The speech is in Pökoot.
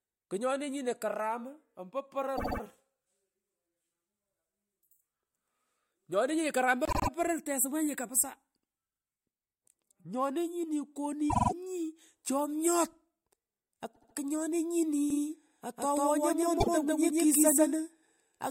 kunyoni nyino karam mmh ompo poror ngalan pich nyoni nyino karam ompo poror tesuwenyi kapisa nyoni nyino konunyi chomnyot akunyoni nyini atawenyo mondongunyi kison uuh